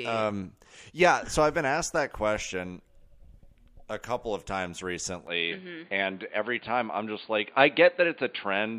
Um, yeah. So I've been asked that question a couple of times recently, mm-hmm. and every time I'm just like, I get that it's a trend.